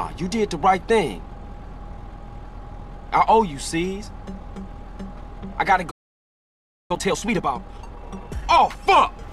you did the right thing. I owe you, C's. I gotta go tell Sweet about... Oh, fuck!